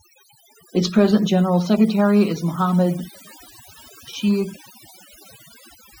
Its present general secretary is Mohamed Cheikh